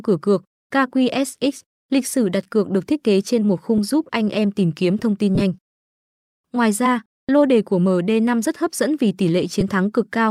cửa cược, KQSX, lịch sử đặt cược được thiết kế trên một khung giúp anh em tìm kiếm thông tin nhanh. Ngoài ra, lô đề của MD5 rất hấp dẫn vì tỷ lệ chiến thắng cực cao